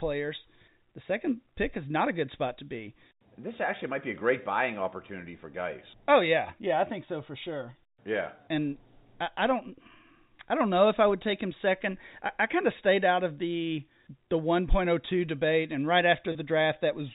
players, the second pick is not a good spot to be. This actually might be a great buying opportunity for guys. Oh yeah, yeah, I think so for sure. Yeah, and I, I don't. I don't know if I would take him second. I, I kind of stayed out of the the 1.02 debate, and right after the draft, that was